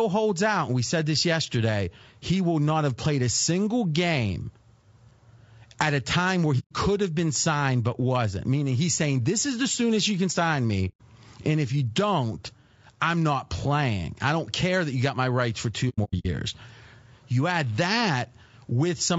holds out, and we said this yesterday, he will not have played a single game at a time where he could have been signed but wasn't. Meaning he's saying, This is the soonest you can sign me. And if you don't, I'm not playing. I don't care that you got my rights for two more years. You add that with some